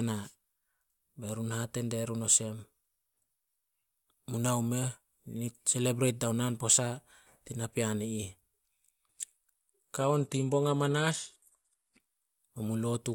tena. Be run hate die run olsem mu nao meh, nit selebreit dao naan posa tin napean i ih. Kao on tin bong amanas men mu lotu